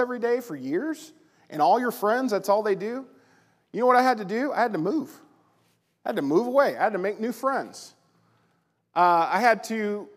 every day for years and all your friends, that's all they do. You know what I had to do? I had to move. I had to move away. I had to make new friends. Uh, I had to